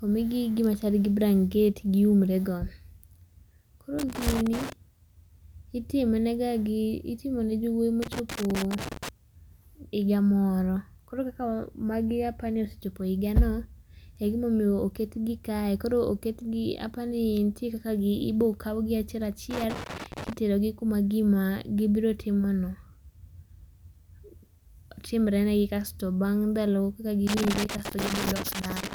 omigi gima chal gi branget giumrego. Koro gini itimo negagi itimo ne jowuoyi mochopo higa moro. Koro kaka wa magi apani osechopo higano, e gimomio oketgi kae koro oket gi apani ntie kaka gi ibokaugi achiel achiel kiterogi kuma gima gibrotimo no timrenegi kasto bang' ndalo kaka giwinjre kasto gibodok dala.